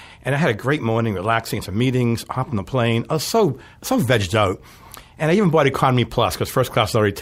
and I had a great morning, relaxing, some meetings, hopping the plane. I was so so vegged out, and I even bought Economy Plus because first class is already